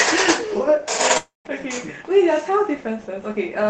okay wait there are twelve differences okay